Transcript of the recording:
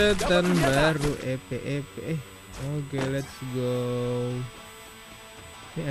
update baru EP EP eh. Oke okay, let's go Ini